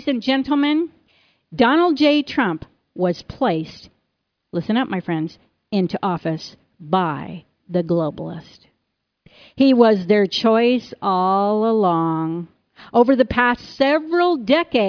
and gentlemen, Donald J. Trump was placed, listen up, my friends, into office by the globalist. He was their choice all along. Over the past several